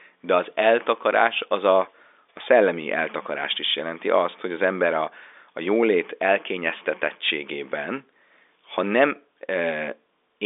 De az eltakarás az a, a szellemi eltakarást is jelenti azt, hogy az ember a, a jólét elkényeztetettségében, ha nem ö,